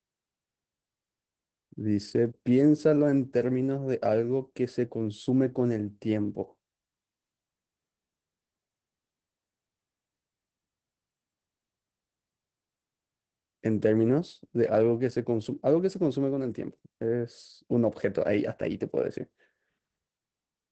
dice, piénsalo en términos de algo que se consume con el tiempo. En términos de algo que se consume, algo que se consume con el tiempo. Es un objeto, ahí, hasta ahí te puedo decir.